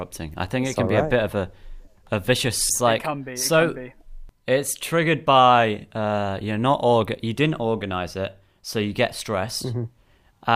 interrupting. I think it can be right. a bit of a a vicious It's like it can be. It so can be. it's triggered by uh, you're not org, you didn't organize it, so you get stressed, mm-hmm.